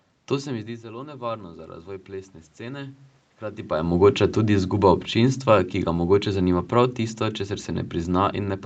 To se mi zdi zelo nevarno za razvoj plesne scene, hkrati pa je mogoča tudi izguba občinstva, ki ga mogoče zanima prav tisto, česar se ne prizna in ne